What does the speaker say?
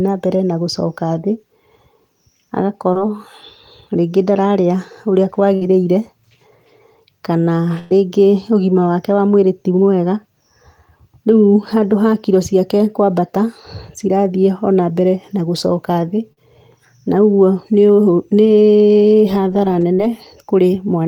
nambere na gũcoka thĩĩ. Agakrwo rĩngĩ ndararĩa ũrĩa kwagĩrĩire kana rĩngĩ ũgima wake wa mwĩrĩ ti mwega, rĩu handũ ha kiro ciake kwambata cirathiĩ onambere na gũcoka thĩ na ũguo nĩ hathara nene kũrĩ mwana